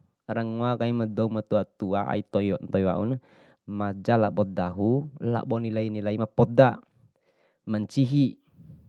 rangoa kaim douma tua tua aip toi ntoi wauna menjadi maja labo dahu labo nilai nilai mapoda ma ncihi,